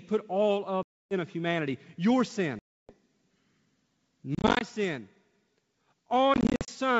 put all of of humanity, your sin, my sin, on his Son